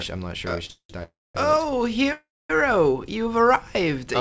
I'm not sure uh, which dialect. Oh, hero! You've arrived.